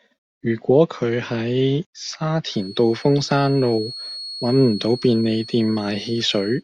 如果佢喺沙田道風山路搵唔到便利店買汽水